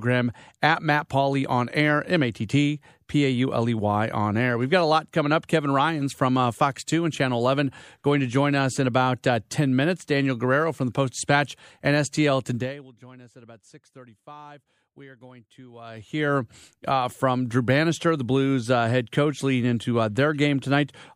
program at Matt Pauley on air, M A T T P A U L E Y on air. We've got a lot coming up. Kevin Ryans from uh, Fox 2 and Channel 11 going to join us in about uh, 10 minutes. Daniel Guerrero from the Post Dispatch and STL Today will join us at about 6:35. We are going to uh, hear uh, from Drew Bannister, the Blues uh, head coach, leading into uh, their game tonight.